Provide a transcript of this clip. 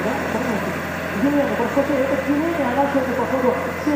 да? Елена, посмотри, это Елена, она сегодня, походу, всех